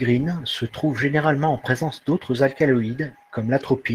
se trouve généralement en présence d'autres alcaloïdes, comme l'atropine